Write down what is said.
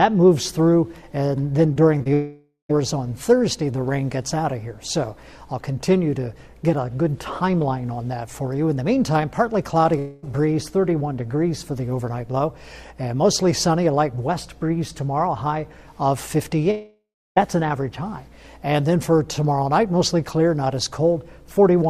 that moves through. And then during the hours on Thursday, the rain gets out of here. So I'll continue to get a good timeline on that for you. In the meantime, partly cloudy, breeze, 31 degrees for the overnight low, and mostly sunny, a light west breeze tomorrow, high of 58. That's an average high. And then for tomorrow night, mostly clear, not as cold, 41